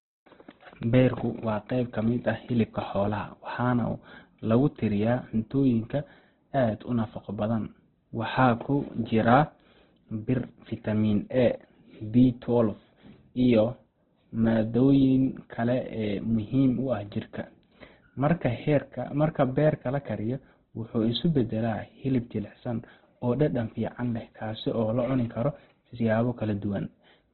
Beerku waa qayb ka mid ah hilibka xoolaha, waxaana lagu tiriyaa cuntooyin aad u nafaqo badan. Waxaa ku jira bir, vitaminA, B twelve, iyo maaddooyin kale oo muhiim u ah jirka. Marka beerka la kariyo, wuxuu isu beddelaa hilib jilicsan oo dhadhan fiican leh, kaas oo loo cuni karo siyaabo kala duwan.